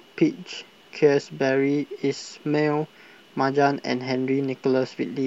Peach Keasberry Ismail Marjan and Henry Nicholas Ridley